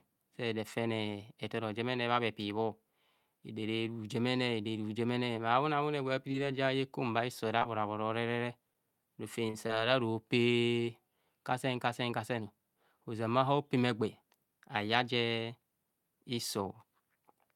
see de toro jemene bhaa bhe pir bho, edore ne jemene, edere ru jemene, ma awane euwune gwa pire re gwa yae ekomba hiso abhoro abhoro re, rofem sara ro pe kasen, kasen, kasen ọ, ozama aopema egbee ayai je hiso,